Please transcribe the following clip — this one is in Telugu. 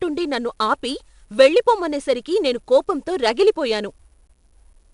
నన్ను ఆపి, వెళ్ళిపోమ్మనేసరికి నేను కోపంతో రగిలిపోయాను.